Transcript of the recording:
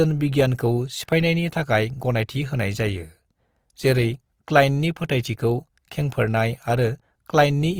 बिगियानखौ सिफायनायनि थाखाय गनायथि होनाय जायो , जेरै क्लाइन्टनि फोथायथिखौ खेंफोरनाय आरो क्लाइन्टनि